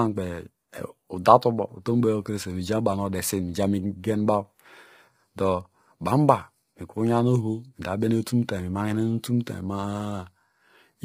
utankpey udalubo utombo yekre mijan barnu odesin mijamigenbaw do banba mikrunyan oho midata bene utuntany imahinen utunutany ma- a